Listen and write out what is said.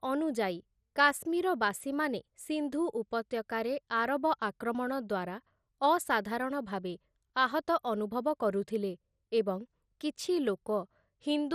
ଅନୁଯାୟୀ, କାଶ୍ମୀରବାସୀମାନେ ସିନ୍ଧୁ ଉପତ୍ୟକାରେ ଆରବ ଆକ୍ରମଣ ଦ୍ୱାରା ଅସାଧାରଣଭାବେ ଆହତ ଅନୁଭବ କରୁଥିଲେ, ଏବଂ କିଛି ଲୋକ ହିନ୍ଦୁରୁ